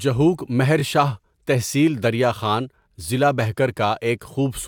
جهوک مہر شاہ تحصیل دریا خان ضلع بهکر کا ایک خوبصورت